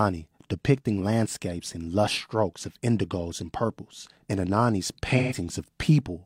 Anani depicting landscapes in lush strokes of indigos and purples, and Anani's paintings of people,